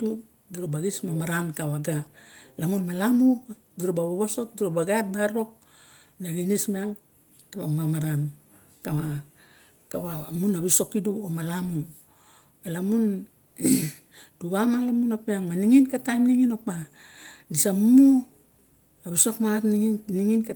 sidu dura ba xis maran ka waga na xinis miang ta ba mamaran kawa lamun opiang ma ningin ta taim ningina opma ta mu a wisok maxat moxa